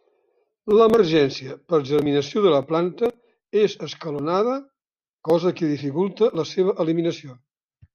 L'emergència per germinació de la planta és escalonada cosa que dificulta la seva eliminació.